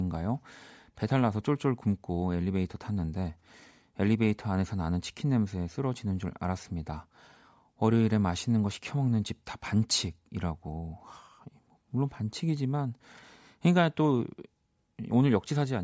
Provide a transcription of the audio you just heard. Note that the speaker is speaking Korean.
아닌가요? 배탈 나서 쫄쫄 굶고 엘리베이터 탔는데 엘리베이터 안에서 나는 치킨 냄새에 쓰러지는 줄 알았습니다. 월요일에 맛있는 거 시켜 먹는 집 다 반칙이라고. 물론 반칙이지만 그러니까 또 오늘 역지사지